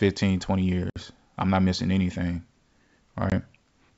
15, 20 years. I'm not missing anything, right?